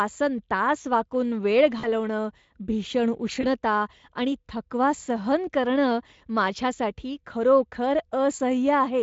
तासन्तास वाकून वेळ घालवणं, भीषण उष्णता आणि थकवा सहन करणं, माझ्यासाठी खरोखर असह्य आहे.